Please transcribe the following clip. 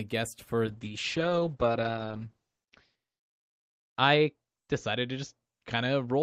a guest for the show, but um, I decided to just kind of roll